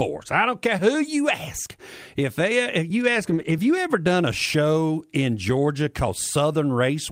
Force. I don't care who you ask. If they, if you ask them, have you ever done a show in Georgia called Southern Race